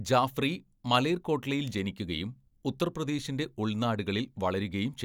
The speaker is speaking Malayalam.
ജാഫ്രി മലേർകോട്ട്ലയിൽ ജനിക്കുകയും ഉത്തർപ്രദേശിൻ്റെ ഉൾനാടുകളിൽ വളരുകയും